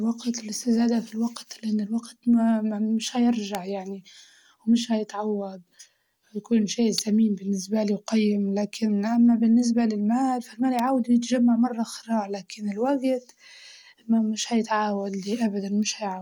الوقت الاستزادة في الوقت لأنه الوقت م- مش حيرجع يعني ومش حيتعوض ويكون شي ثمين بالنسبة لي وقيم، لكن أما بالنسبة للمال فالمال يعاود يتجمع مرة أخرى لكن الوقت م- مش حيتعاود لي أبداً مش حيعاود